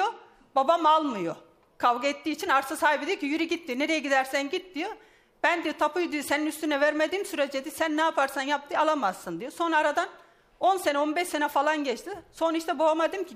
Babam almıyor. Kavga ettiği için arsa sahibi diyor ki yürü git diyor. Nereye gidersen git diyor. Ben diyor tapuyu diyor senin üstüne vermediğim sürece diyor, sen ne yaparsan yap diyor alamazsın diyor. Son aradan 10 sene 15 sene falan geçti. Son işte babama dedim ki